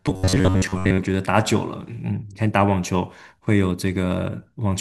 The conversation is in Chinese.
不管是任何球类，我觉得打久了，嗯，你看打网球会有这个网